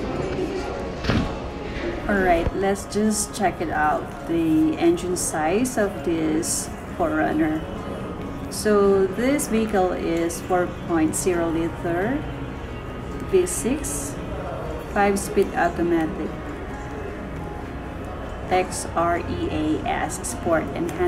Alright, let's just check it out. The engine size of this 4Runner. So this vehicle is 4.0 liter V6 5-speed automatic XREAS Sport Enhancement